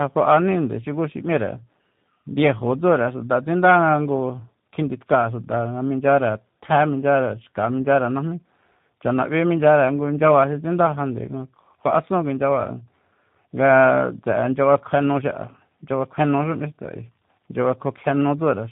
fa'anínde xukuxi m'íre biejo tsure xuta tsindanga ngu kjinditk'áa xuta minchyare tjé minchyare xka michyare najmí chanab'í minchyare ngu nchyaba xi tsindá jande kjua'asun kui nchyabáa nga tse'e nchyaba kjue nú xi'a nchyaba kjuenúxu m'í xta ayi nchaba kuakjienú tsure